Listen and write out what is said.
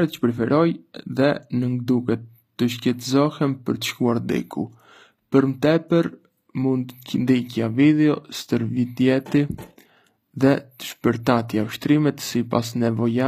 çë preferoj dhe ngë duhet të shqetësohem për të shkuar diku. Për më tepër, mund të ndiqja video stërvitjeje dhe të përshtatja ushtrimet sipas nevojave